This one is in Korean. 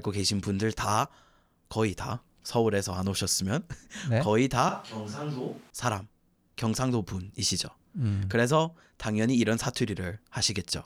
계신 분들 다 거의 다 서울에서 안 오셨으면 네? 거의 다 경상도 사람, 경상도 분이시죠. 음. 그래서 당연히 이런 사투리를 하시겠죠.